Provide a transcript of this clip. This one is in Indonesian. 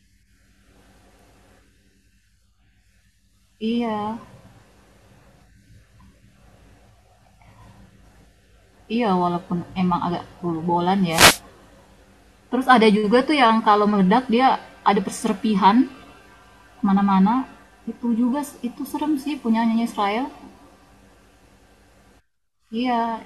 Iya. Iya, walaupun emang agak bolu-bolan ya. Terus ada juga tuh yang kalau meledak dia ada perserpihan kemana-mana itu juga itu serem sih punya nyanyi Israel iya